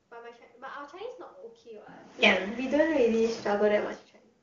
but my Chi~ but our Chinese not okay what like we don't really struggle that much with Chinese